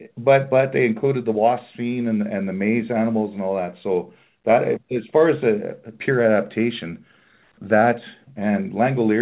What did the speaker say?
but but they included the wasp fiend and and the maze animals and all that. So that as far as a, a pure adaptation, that and Langoliers